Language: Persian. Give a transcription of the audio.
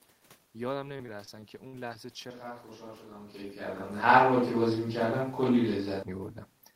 یادم نمیره اصلا که اون لحظه چقدر خوشحال شدم و کیف کردم. هر بار که بازی میکردم کلی لذت میبردم.